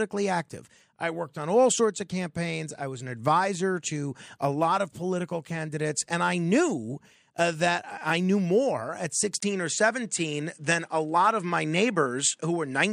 politically active. I worked on all sorts of campaigns. I was an advisor to a lot of political candidates, and I knew uh, that I knew more at 16 or 17 than a lot of my neighbors who were